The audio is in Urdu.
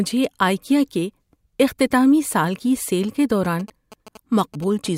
مجھے آئیکیا کے اختتامی سال کی سیل کے دوران مقبول